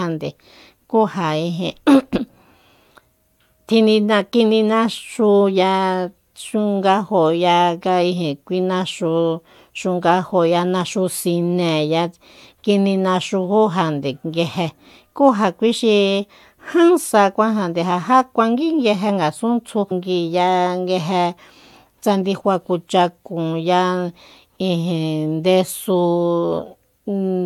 jande kú ja ijin tjini kininaxúya xungajóya nga ijin kui naxu xungajóya naxu sine ya kininaxujú jande nguje kú ja kui xi ján sa kuajande ja já kuangui nguje ngasúntsju tsangui ya nguije tsa ndifa kuchakun ya ijin ndesu-